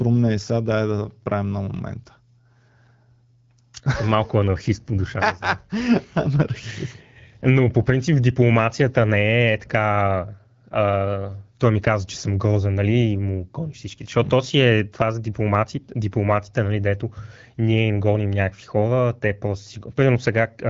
хрумне и сега, дай да правим на момента. Малко анархист по душа. анархист. Но по принцип дипломацията не е така а, той ми каза, че съм грозен, нали, и му гониш всички. Защото то си е това за дипломатите, дипломатите нали, дето ние им гоним някакви хора, те просто си... Примерно сега